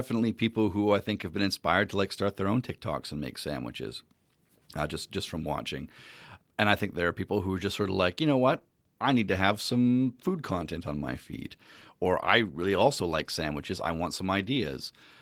definitely people who I think have been inspired to like start their own TikToks and make sandwiches, uh, just just from watching. And I think there are people who are just sort of like, you know what, I need to have some food content on my feed, or I really also like sandwiches. I want some ideas.